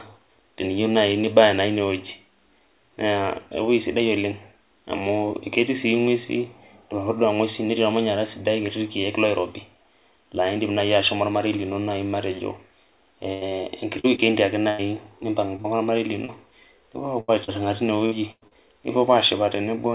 ketii si ngwesi netii ormanyara sidai laindim ashomo ormarei lino nipuopuo aitiringa tinewueji